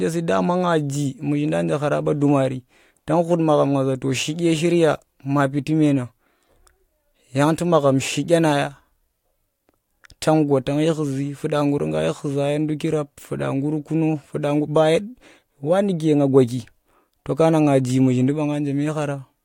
jii dama nga nji duman ta khut maghem nga za shi dye shirya ma piti meeni yang to magham shi dyena ya tang gwa tasn shi khuzii kye na ya tan gwa shi kwza ye ndukki rap fuda gur kunning ba wa nuku nga gwaki tokana nganji muzhindi banga nje me khara